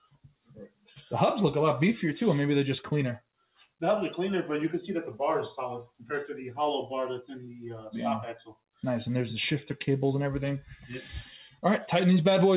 The hubs look a lot beefier too, or maybe they're just cleaner. The hubs are cleaner, but you can see that the bar is solid compared to the hollow bar that's in the uh, yeah. stop axle. Nice, and there's the shifter cables and everything. Yep. All right, tighten these bad boys